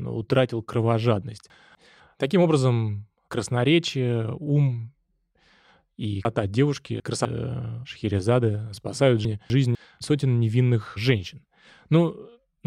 утратил кровожадность. Таким образом, красноречие, ум и красота девушки э, Шахерезады спасают жизни сотен невинных женщин. Ну,